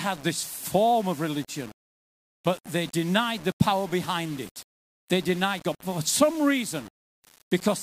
had this form of religion, but they denied the power behind it. They denied God. For some reason, because